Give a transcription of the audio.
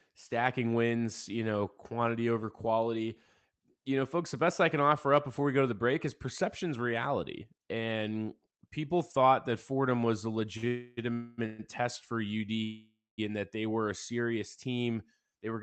stacking wins, you know, quantity over quality. You know, folks, the best I can offer up before we go to the break is perception's reality. And people thought that Fordham was a legitimate test for UD and that they were a serious team. They were